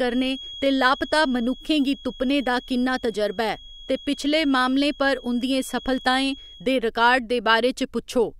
करने ते लापता मनुक्खें गी तुप्पने दा किन्ना तजर्बा ऐ, ते पिछले मामलें पर उं'दियें सफलताएं दे रिकार्ड दे बारे च पुच्छो।